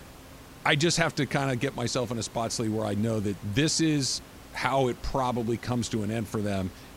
I just have to kind of get myself in a spot, where I know that this is how it probably comes to an end for them